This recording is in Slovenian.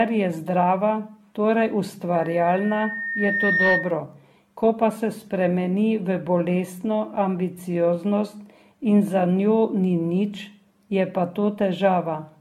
je zdrava, torej ustvarjalna, je to dobro, ko pa se spremeni v bolestno ambicioznost in za njo ni nič, je pa to težava,